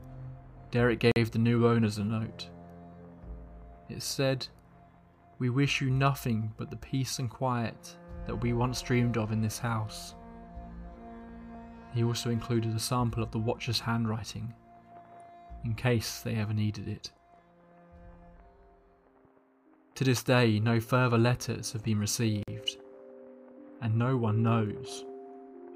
Derek gave the new owners a note. It said, We wish you nothing but the peace and quiet that we once dreamed of in this house. He also included a sample of the Watcher's handwriting, in case they ever needed it. To this day, no further letters have been received, and no one knows